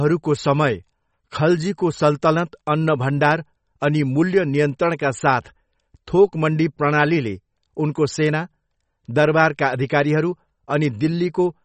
समय, खलजीको सल्तनत अन्न भण्डार अनि मूल्य नियन्त्रणका साथ थोक मन्डी प्रणालीले उनको सेना, दरबारका अधिकारीहरू, अनि दिल्लीको